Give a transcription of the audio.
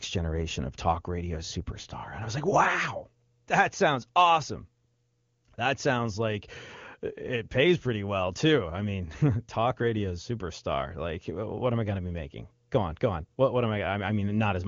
generation of talk radio superstar. And I was like, wow, that sounds awesome. That sounds like uh, it pays pretty well, too. I mean, talk radio superstar. Like, what am I going to be making? go on, go on. What, what am I? I mean, not as